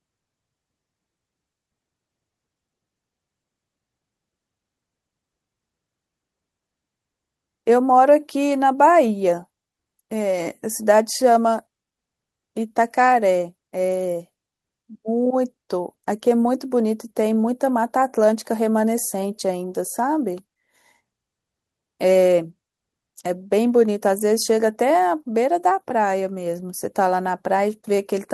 eu moro aqui na Bahia. É, a cidade chama Itacaré. É muito. Aqui é muito bonito e tem muita Mata Atlântica remanescente ainda, sabe? É. É bem bonito. Às vezes chega até à beira da praia mesmo. Você tá lá na praia e vê aquele